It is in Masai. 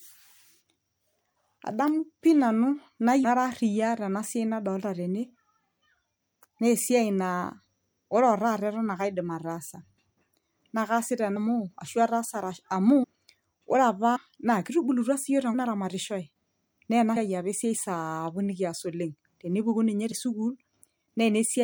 adamu pii nanu nayiolo nara arriyia tena siai nadolta tene nesiai naa ore otaata eton ake aidim ataasa naa kaasita ena amu ashu ataasa amu ore apa naa kitubulutua siyiok tenkop naramatishoe naa ena siai apa esiai sapuk nikias oleng tenipuku ninye tesukul neena esiai